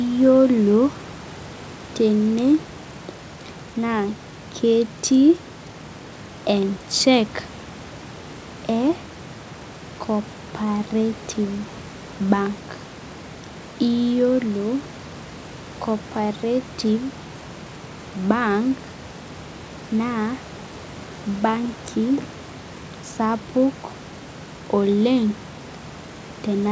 Iyolo tene na ketii check e cooperative bank iyolo cooperative bank na banki sapuk oleng